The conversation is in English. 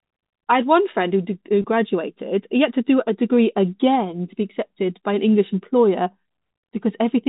I had one friend who, d who graduated. He had to do a degree again to be accepted by an English employer because everything